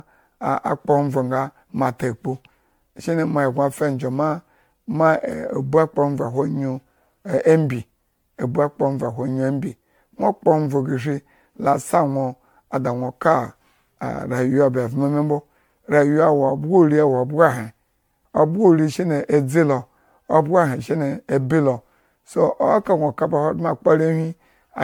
kpo ovo nga ata akpu. shine mo eggon fa enjoy ma ma abu akpo ovo ahwo anyu ambi ambi nwo okpo gashi la sa nwo a da gno ka rayuwa ba evmo me mbo. Rayuw awo obgo ori obgo ehren. obgo ori shine abii lo so eka ba ahogbren akpo arewhin,